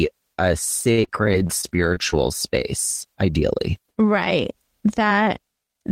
a sacred spiritual space ideally right that